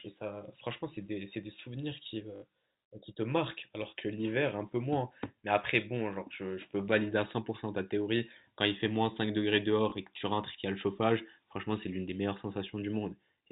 et ça, franchement, c'est des, c'est des souvenirs qui, euh, qui te marquent, alors que l'hiver, un peu moins. Mais après, bon, genre, je, je peux valider à 100% ta théorie. Quand il fait moins 5 degrés dehors et que tu rentres et qu'il y a le chauffage, franchement, c'est l'une des meilleures sensations du monde.